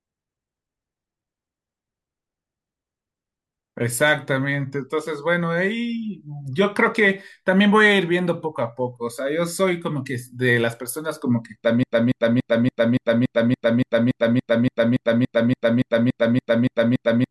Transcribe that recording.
Exactamente. Entonces, bueno, ahí yo creo que también voy a ir viendo poco a poco. O sea, yo soy como que de las personas como que también